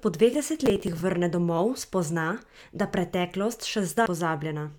po dveh desetletjih vrne domov, spozna, da preteklost še zdaleč pozabljena.